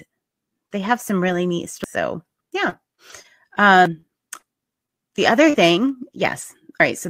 they have some really neat so yeah. Um, the other thing, yes. right, so